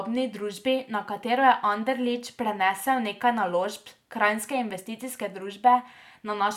stavbni družbi, na katero je Anderlič prenesel nekaj naložb Kranjske investicijske družbe, na naša